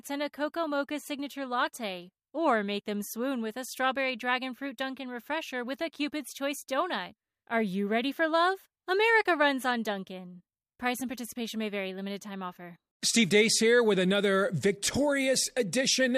and a cocoa mocha signature latte. Or make them swoon with a strawberry dragon fruit Dunkin' refresher with a Cupid's Choice donut. Are you ready for love? America runs on Dunkin'. Price and participation may vary, limited time offer. Steve Deace here with another victorious edition